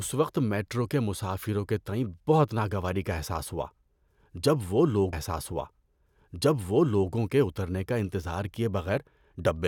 اس وقت میٹرو کے مسافروں کے تئیں بہت ناگواری کا احساس ہوا جب وہ لوگوں کے اترنے کا انتظار کیے بغیر ڈبے